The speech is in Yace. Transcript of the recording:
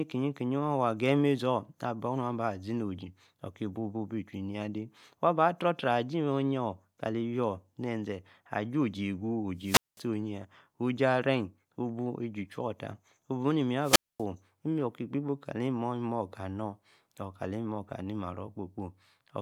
ni-ki yíe ki-yie waa. waa agegí mezor. kor buu nor. aba zee no-oji. okí-buu bi-íchui. yadee. waa-ba. tru-trayaa. ají. oyíor kaa li-īwīor. nee-zee. aju oji-eguu. oji eguu-attioni yaa. oji-aríaní. wuu-buu ijie-tchuí orr taa. wee buu. ni meyin-aba-foor. otíe. kpepo kali. imímoor. īmimoor kaa-annor. awor kalí-imimoor kaa-nimaro kposi-kpos'r.